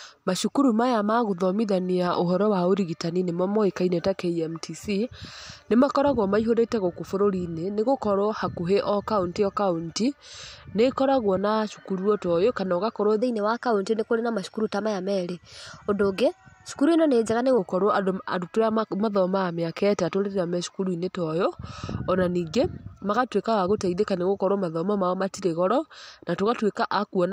macukuru maya magũthomithania ũhoro wa ũrigitani nĩmo moĩkaine ta KMTC, nĩ makoragwo maihũrĩte gũkũ bũrũri-inĩ nĩ gũkorwo o kaunti o kaunti nĩ ĩkoragwo ona cukuru ta ũyũ, kana ũgakora o thĩiniĩ wa kaunti kwĩna macukuru ta maya merĩ, ũndũ ũngĩ cukuru ĩno nĩ njega nĩ gũkorwo arutwo aya mathomaga mĩaka ĩtatũ rĩrĩa me cukuru-inĩ ta ũyũ, ona ningĩ magatuĩka agũteithĩka nĩ gũkorwo mathomo mao matirĩ goro, na tũgatuĩka a kuona